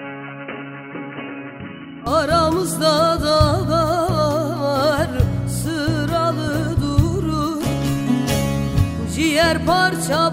Eller parça